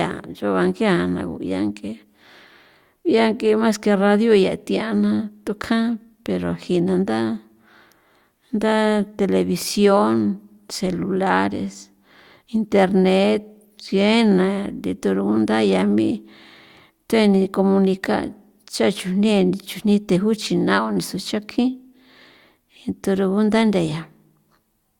ya nch'on bang'ia na bianke bianke maske radio ia thiana tukjan pero jina nda nda televisión, celulares, internet xiena di torugunda yanbi the ni comunicar cha chujne ni chujni theju chinao niso xokin jithu rugunda ndaya.